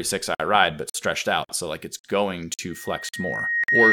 36 I ride, but stretched out. So like it's going to flex more. Or if it's the